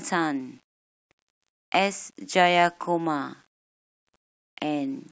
Tan S Jayakumar and